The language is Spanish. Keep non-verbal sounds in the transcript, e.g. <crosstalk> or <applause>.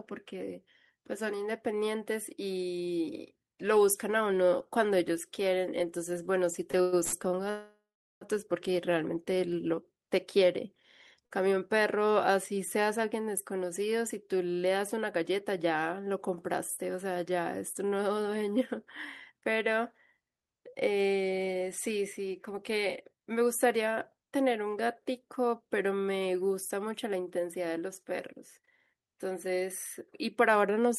porque pues son independientes y lo buscan a uno cuando ellos quieren. Entonces, bueno, si te busca un gato es porque realmente lo te quiere. Cambio un perro, así seas alguien desconocido, si tú le das una galleta ya lo compraste, o sea, ya es tu nuevo dueño. <laughs> Pero eh, sí, sí, como que me gustaría tener un gatico, pero me gusta mucho la intensidad de los perros. Entonces, y por ahora no